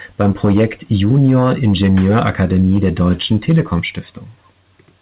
beim Projekt Junior-Ingenieur-Akademie der Deutschen Telekom Stiftung.